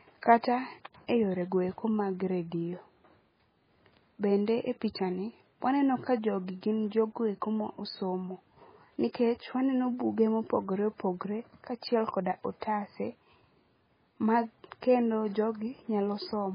kata e yoregoeko mag redio. Bende e pichani waneno ka jogi gin jogoeko ma osomo nikech waneno buge ma opogore opogore kachiel koda otase ma kendo ogi nyalo somo